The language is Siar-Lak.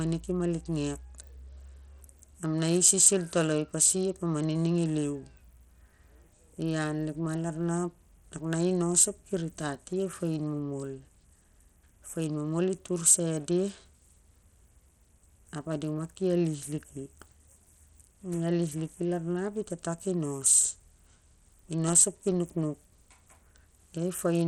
mani ki malik ngeg ap na i isis sur el toloi pasi ap a mani ning i malik lia ap na i nos ap ki ritati ep fain momol itur sai a de ap a ding mahi alih lik ki na i alih lik ki lar na ap e tata ki nos ap ki nuknuk ia ep fain